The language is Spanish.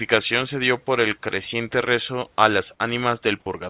edificación se dio por el creciente rezo a las ánimas del